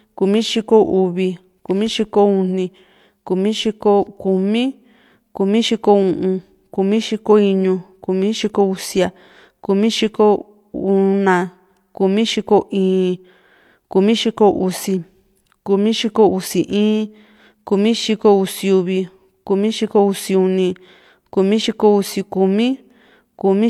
kumi xiko uvi, kumi xiko uni, kumi xiko kumi, kumi xiko u´un, kumi xiko iñu, kumi xiko usia, kumi xiko una, kumi xiko íín, kumi xiko usi in, kumi xiko usi uvi, kumi xiko usi uni, kumi xiko usi kumi, kumi xiko